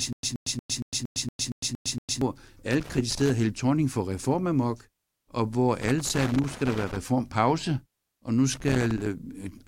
fascinerende, hvor alle kritiserede Helle Thorning for reformamok, og hvor alle sagde, at nu skal der være reformpause, og nu skal øh,